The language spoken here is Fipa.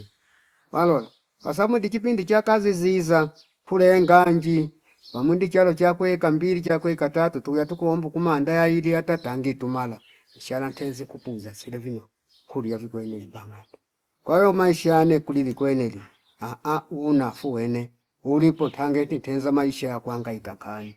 walol pasamwe lipichindi cha kazi ziza kulenga nji pamundi chalo chakwe mbili chakwe ka tatu tuga tukuombu kuma ndayaili ata tangi tumala tushala ntezni kupunza sile vino kulia vikwene ni panganda kwaio maisha yane kulili kweneli ahh una fu wene ulipo tange ntinteza maisha ya kuhangaika kani